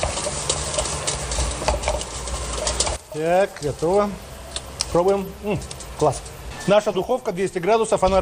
Так, готово. Пробуем. М -м, класс. Наша духовка 200 градусов, она